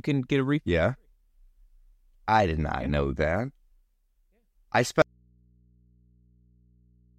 can get a refill. Yeah. I did not know that. I spent